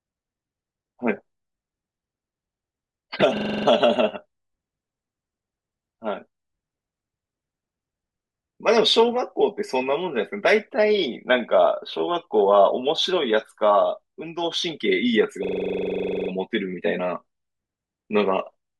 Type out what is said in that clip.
はいはい。まあでも小学校ってそんなもんじゃないですか。大体、なんか、小学校は面白いやつか、運動神経いいやつがモテるみたいなのが